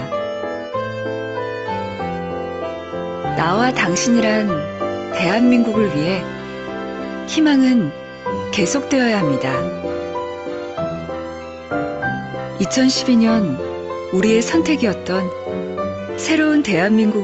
나와 당신이란 대한민국을 위해 희망은 계속되어야 합니다. 2012년 우리의 선택이었던 새로운 대한민국을